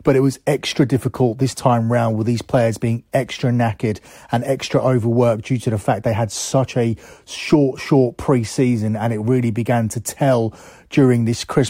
but it was extra difficult this time round with these players being extra knackered and extra overworked due to the fact they had such a short, short pre season and it really began to tell during this Christmas